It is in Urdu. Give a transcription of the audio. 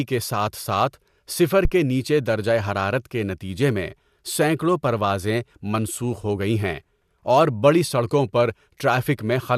کے ساتھ ساتھ صفر کے نیچے درجہ حرارت کے نتیجے میں سینکڑوں پروازیں منسوخ ہو گئی ہیں اور بڑی سڑکوں پر ٹریفک میں